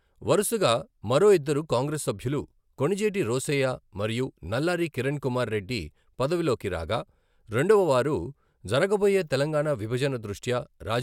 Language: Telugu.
వరుసగా మరో ఇద్దరు కాంగ్రెస్ సభ్యులు కొణిజేటి రోశయ్య మరియు నల్లారి కిరణ్ కుమార్ రెడ్డి పదవిలోకి రాగా, రెండవవారు జరగబోయే తెలంగాణా విభజన దృష్ట్యా